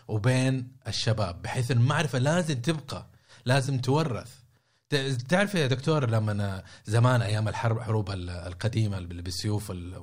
وبين الشباب بحيث المعرفه لازم تبقى لازم تورث تعرف يا دكتور لما أنا زمان ايام الحرب حروب القديمه بالسيوف